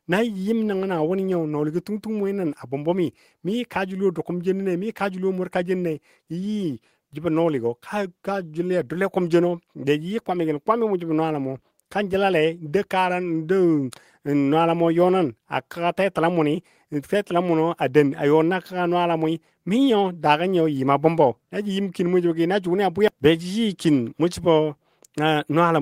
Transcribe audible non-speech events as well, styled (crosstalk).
na jə yɨm nəngɔ na wʊnɨ nyi nɔɔligɔ tungtung mwe a nən bʊmbʊmi mi kajəl wo dou kumjenɔ le mi ka jʊnɨ mʊrka jennei jə yɨ yɨ jəbɔ nɔɔligo ka kajəl ya doule kʊm jen be ja yɨ kwamigən kwami mʊ jəbɔ nwala mɔ kan jəla n dou kara dou (hesitation) nwalamʊ yɔ nən kəgga tɛtəlam muni, mun yɔ nən a kəgga tɛtəlam muni, tɛtəlam muno doun a yɔ nən a kəgga nwalamʊi. Mi nyo daago nyi yɨma bʊmbɔ, na jə yɨm kin jəbɔ gɨ na jʊni bwi be jə yi kin mʊ jəbɔ nwalamʊ